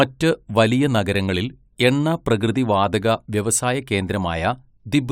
മറ്റ് വലിയ നഗരങ്ങളിൽ എണ്ണ പ്രകൃതി വാതക വ്യവസായ കേന്ദ്രമായ